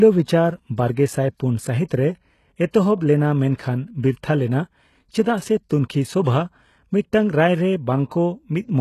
ᱵᱤᱪᱟᱹᱨ ᱵᱟᱨᱜᱮᱥᱟᱭ ᱯᱩᱱ ᱥᱟᱹᱦᱤᱛ ᱨᱮ ᱮᱛᱚᱦᱚᱵ ᱞᱮᱱᱟ ᱢᱮᱱᱠᱷᱟᱱ ᱵᱤᱨᱛᱷᱟᱹ ᱞᱮᱱᱟ ᱪᱮᱫᱟᱜ ᱥᱮ ᱛᱩᱱᱠᱷᱤᱼᱥᱚᱵᱷᱟ ᱢᱤᱫᱴᱟᱝ ᱨᱟᱭ ᱨᱮ ᱵᱟᱝ ᱠᱚ ᱢᱤᱫ